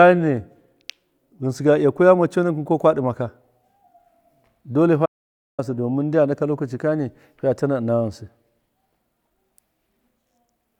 gand ghinsi domin ndi yan naka lokaci kani fiiya